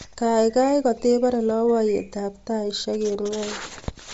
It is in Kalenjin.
kaigai katebore loboiyet abtaisiek en nyweny